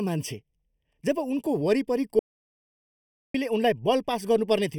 मान्छे। जब उनको वरिपरि कोही तिमीले उनलाई बल पास गर्नु पर्ने